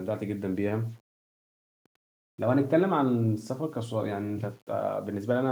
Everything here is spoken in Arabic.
استمتعت جدا بيها لو هنتكلم عن السفر كسؤال يعني انت بت- آه، بالنسبه لي انا